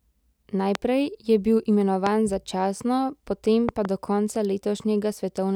Najprej je bil imenovan začasno, potem pa do konca letošnjega svetovnega